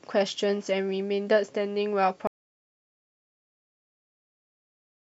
questions and remained standing while